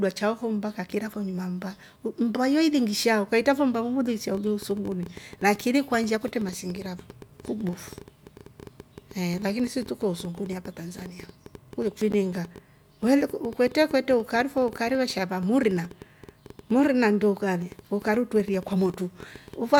chao fo mmba kakiira fo nyuma ya mmba. Mmba yo ilinsha sha ukaitra fo mmba uli sha uli usunguni lakin kwa nsha kutre masingira fo kukbofu, eeh lakini sisi tuko usunguni hapa tanzania tuve tweringa. Kwetre kwete ukari fo ukari we shaamba muriina ndo ukari ukari tweria kwamotru vaka